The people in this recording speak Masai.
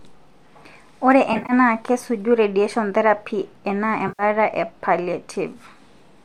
ore ena na kesuju radiation therapy ena embata e palliative.